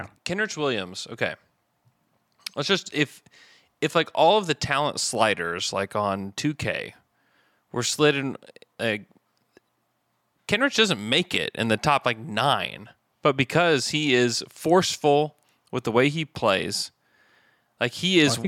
yeah. Kenrich Williams, okay. Let's just, if, if like all of the talent sliders, like on 2K, were slid in. Like, Kenrich doesn't make it in the top like nine, but because he is forceful with the way he plays, like he is. Well, I think